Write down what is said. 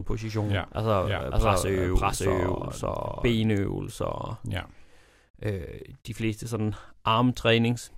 position. Ja. Altså øh, presseøvelser, benøvelser, ja. øh, de fleste sådan armtræningsbevægelser,